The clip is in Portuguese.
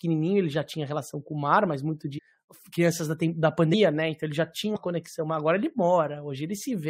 pequenininho ele já tinha relação com o mar, mas muito de crianças da, da pandemia, né? Então ele já tinha conexão, mas agora ele mora. Hoje ele se vê